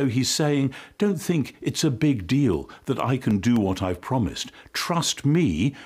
he's saying, don't think it's a big deal that I can do what I've promised. Trust me